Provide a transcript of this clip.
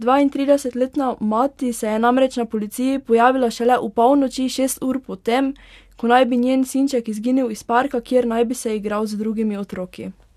Dvaintridesetletna mati se je namreč na policiji pojavila šele opolnoči, šest ur potem, ko naj bi njen sinček izginil iz parka, kjer naj bi se igral z drugimi otroki.